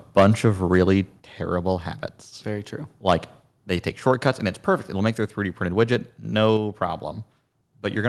bunch of really terrible habits. Very true. Like they take shortcuts and it's perfect. It'll make their 3D printed widget, no problem. But you're going